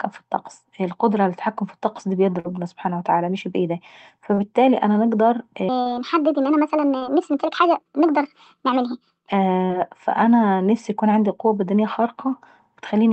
في الطقس. هي القدرة على التحكم في الطقس بايد ربنا سبحانه وتعالى مش بايداي. فالبتالي انا نقدر انحدد ان انا نفسي نمتلك حاجة نقدر نعملهاي. فأنا نفسي يكون عندي القوة البدنية الخارقة اللي تخليني